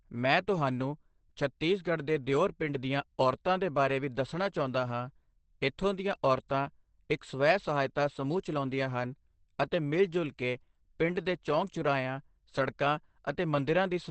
ਮੈਂ ਤੁਹਾਨੂੰ ਛੱਤੀਸਗੜ੍ਹ ਦੇ ਦੇਉਰ ਪਿੰਡ ਦੀਆਂ ਔਰਤਾਂ ਦੇ ਬਾਰੇ ਵੀ ਦੱਸਣਾ ਚਾਹੁੰਦਾ ਹਾਂ, ਇੱਥੋਂ ਦੀਆਂ ਔਰਤਾਂ ਇੱਕ ਸਵੈ ਸਹਾਇਤਾ ਸਮੂਹ ਚਲਾਉਂਦੀਆਂ ਹਨ ਅਤੇ ਮਿਲਜੁਲ ਕੇ ਪਿੰਡ ਦੇ ਚੌਂਕ ਚੁਰਾਹਿਆਂ, ਸੜਕਾਂ ਅਤੇ ਮੰਦਿਰਾਂ ਦੀ